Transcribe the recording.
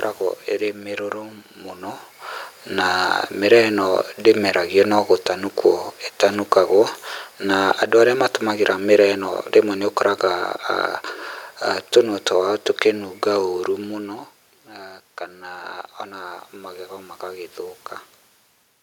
ĩkoragwo ĩrĩ mĩrũrũ mũno, na mĩraa ĩno ndĩmeragio no gũtanukwo ĩtanukagwo, na andũ arĩa matũmagĩra mĩraa ĩno rĩmwe nĩũkoraga tũnua twao tũkĩnunga ũru mũno, kana o na magego magagĩthũka.